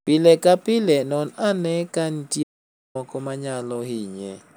Pile ka pile, non ane ka nitie moko manyalo hinye.